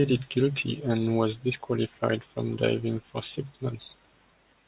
pleaded guilty and was disqualified from driving for six months.